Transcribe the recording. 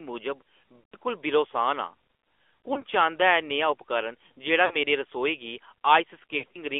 मूजब बिलकुल बिरोसान आं। कु'न चांह्‌दा ऐ नेहा उपकरण जेह्ड़ा मेरी रसोई गी आइस स्केटिंग